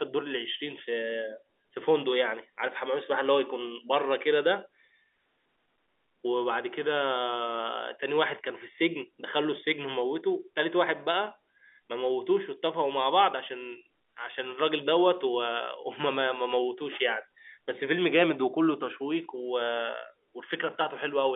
الدور العشرين في في فندق يعني عارف حمام السباحه اللي هو يكون بره كده ده وبعد كده تاني واحد كان في السجن دخله السجن وموته تالت واحد بقى ما موتوش واتفقوا مع بعض عشان عشان الراجل دوت و- وما ما ما موتوش يعني بس فيلم جامد وكله تشويق و... والفكرة بتاعته حلوة قوي